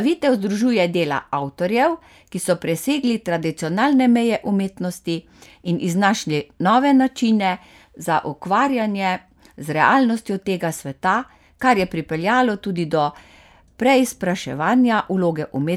Postavitev združuje dela avtorjev, ki so presegli tradicionalne meje umetnosti in iznašli nove načine za ukvarjanje z realnostjo tega sveta, kar je pripeljalo tudi do preizpraševanja vloge